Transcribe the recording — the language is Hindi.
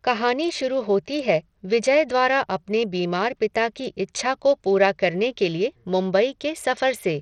कहानी शुरू होती है विजय द्वारा अपने बीमार पिता की इच्छा को पूरा करने के लिए मुंबई के सफ़र से।